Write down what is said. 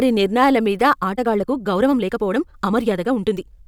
నిర్ణయాల మీద ఆటగాళ్లకు గౌరవం లేకపోవడం అమర్యాదగా ఉంటుంది.